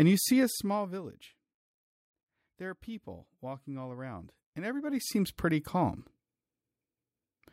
and you see a small village. There are people walking all around, and everybody seems pretty calm.